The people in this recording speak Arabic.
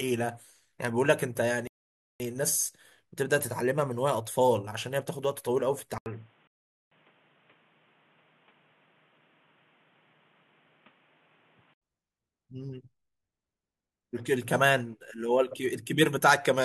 يعني بيقول لك انت يعني الناس بتبدأ تتعلمها من وهي اطفال عشان هي بتاخد وقت طويل قوي في التعلم مم. الك- الكمان اللي هو الك- الكبير بتاع الكمان